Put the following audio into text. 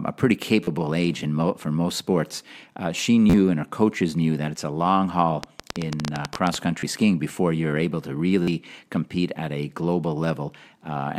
a pretty capable age in mo- for most sports, uh, she knew and her coaches knew that it's a long haul in uh, cross country skiing before you're able to really compete at a global level uh,